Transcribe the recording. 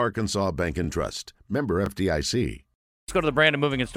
Arkansas Bank and Trust. Member FDIC. Let's go to the Brandon Moving and